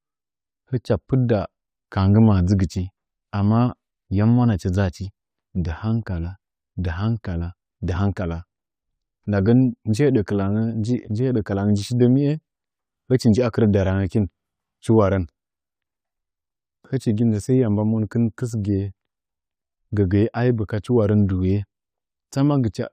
hɨcha pitda ka haa nggɨmaa dʒɨgɨchi amma youn mwanachi dʒaachi, dɨ hankala dɨhankala ndagən nji hədə kɨlangə shi dəmiye hichi ja akɨrə darangəkɨn chiwarən hichi sai ya mba mokin kisgɨye, gəgɨye aiba ka chiwarən dɨwuye, tsanagicha